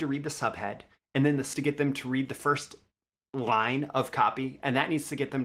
to read the subhead, and then the to get them to read the first line of copy, and that needs to get them